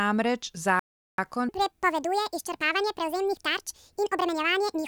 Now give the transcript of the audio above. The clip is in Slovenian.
namreč zakon prepoveduje izčrpavanje prevzemnih tarč in obremenjevanje